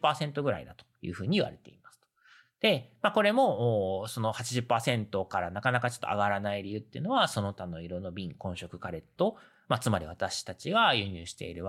80%ぐらいだというふうに言われています。で、まあこれも、その80%からなかなかちょっと上がらない理由っていうのは、その他の色の瓶、混色カレット、まあ、つまり私たちが輸入している